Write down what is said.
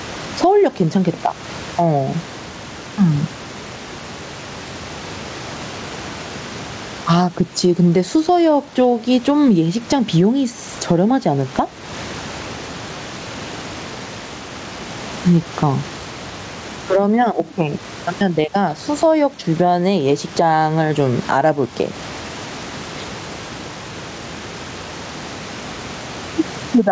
서울역 괜찮겠다. 어. 음. 아, 그치. 근데 수서역 쪽이 좀 예식장 비용이 쓰- 저렴하지 않을까? 그러니까. 그러면, 오케이. 그러면 내가 수서역 주변의 예식장을 좀 알아볼게. 그